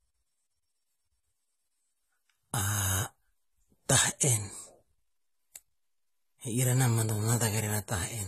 a tah enn, ir a namban to nat rer a tah enn,